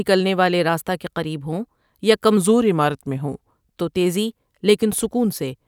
نکلنے والے راستہ کے قریب ہوں یا کمزور عمارت میں ہوں تو تیزی لیکن سکون سے